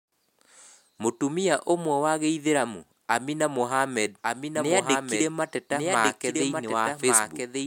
Mũtumia omwe wa gĩithĩramu, Amina Mohammed, nĩandĩkire mateta make thĩinĩ wa Facebook.